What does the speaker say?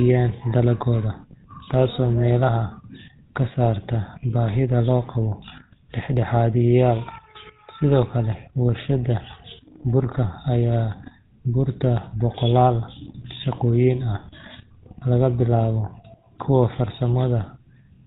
iibiyaan dalaggooda, taasoo meesha ka saarta baahida loo qabo dhexdhexaadiyayaal. Sidoo kale, warshadda burka ayaa abuurtay boqollaal shaqooyin ah, laga bilaabo kuwa farsamada,